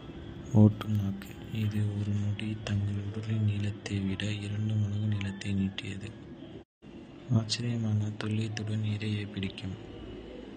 ஒட்டும் நாக்கு. இது ஒரு நொடியில் தங்கள் உடலின் நீளத்தை விட இரண்டு மடங்கு நீளத்தை நீட்டித்து, ஆச்சரியமான துல்லியத்துடன் இரையைப் பிடிக்கும்.